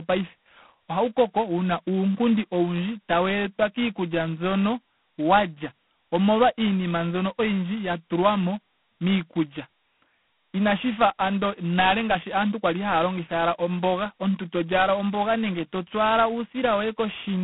gopaife. ohawu koko wuna uunkundi owundji tawu etwa kiikulya mbyoka wa lya. Omolwa iinima oyindji mbyono ya tulwamo miikulya. Inashi fa ando nale ngaashi aantu kwali haya longitha omboga. omuntu to li ashike omboga nenge to tsu ashike uusila woye koshini